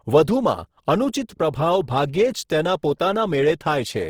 વધુમાં, અનુચિત પ્રભાવ ભાગ્યે જ તેના પોતાના મેળે થાય છે.